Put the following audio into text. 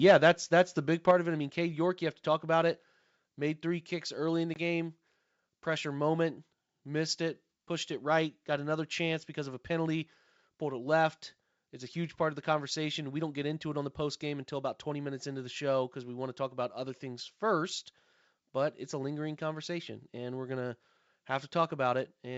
yeah, that's that's the big part of it. I mean, Cade York, you have to talk about it. Made three kicks early in the game, pressure moment, missed it, pushed it right, got another chance because of a penalty, pulled it left. It's a huge part of the conversation. We don't get into it on the post game until about 20 minutes into the show because we want to talk about other things first, but it's a lingering conversation and we're going to have to talk about it.